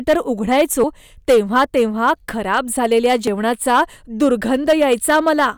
उघडायचो, तेव्हा तेव्हा खराब झालेल्या जेवणाचा दुर्गंध यायचा मला.